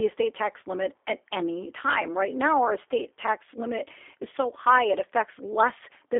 estate tax limit at any time. Right now, our estate tax limit is so high it affects less than